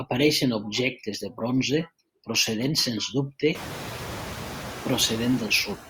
Apareixen objectes de bronze, procedents sens dubte procedent del